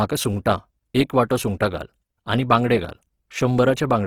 म्हाका सुंगटां, एक वाटो सुंगटां घाल, आनी बांगडे घाल, शंबराचे बांगडे